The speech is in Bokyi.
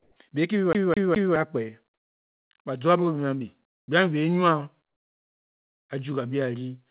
be e-kie bé be ba akpě-ba zuu abuo ke biem ambi biem ambi be-e-nwa, a juu kabyi a-rdi,